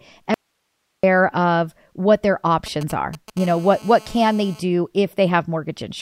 aware of what their options are. You know, what what can they do if they have mortgage